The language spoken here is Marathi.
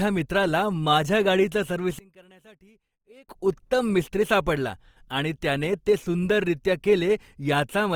मित्राला माझ्या गाडीचं सर्व्हिसिंग करण्यासाठी एक उत्तम मिस्त्री सापडला आणि त्याने ते सुंदररीत्या केले याचा